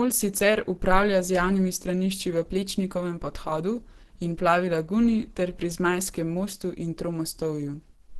sicer upravlja z javnimi stranišči v Plečnikovem podhodu in Plavi laguni ter pri Zmajskem mostu in Tromostovju.